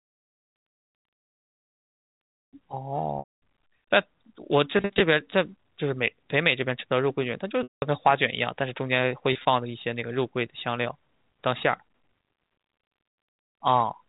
哦，但我这在这边在就是美北美这边吃的肉桂卷，它就是的跟花卷一样，但是中间会放的一些那个肉桂的香料当馅儿啊，